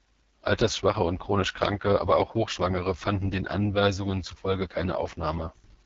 Altersschwache und chronisch Kranke, aber auch Hochschwangere fanden den Anweisungen zufolge keine Aufnahme.